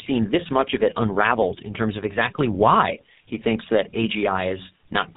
seen this much of it unraveled in terms of exactly why he thinks that AGI is not